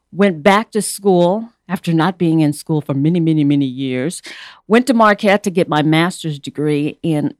went back to school after not being in school for many, many, many years. Went to Marquette to get my master's degree in